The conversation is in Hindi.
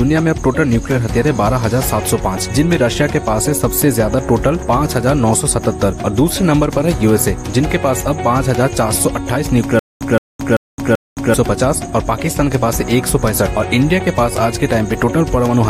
दुनिया में अब टोटल न्यूक्लियर हथियारे बारह हजार सात सौ पाँच जिनमें रशिया के पास है सबसे ज्यादा टोटल पाँच हजार नौ सौ सतहत्तर और दूसरे नंबर पर है यूएसए जिनके पास अब पाँच हजार चार सौ अट्ठाईस न्यूक्लियर सौ पचास और पाकिस्तान के पास है एक सौ पैंसठ और इंडिया के पास आज के टाइम पे टोटल परमाणु